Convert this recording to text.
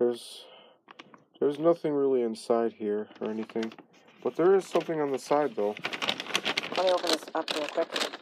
there's there's nothing really inside here or anything. But there is something on the side, though. Let me open this up real quick.